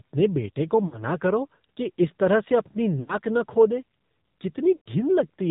अपने बेटे को मना करो कि इस तरह से अपनी नाक न खोदे। कितनी घिन लगती